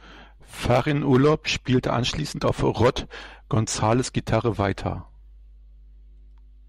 Farin Urlaub spielte anschließend auf Rod González' Gitarre weiter.